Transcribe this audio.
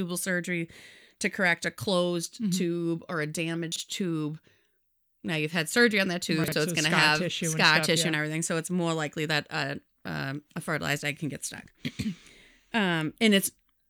tubal surgery to correct a closed mm-hmm. tube or a damaged tube, now you've had surgery on that tube, right, so, so, it's, going to have tissue scar and stuff, tissue yeah. and everything. So it's more likely that uh, um, a fertilized egg can get stuck. um, and it's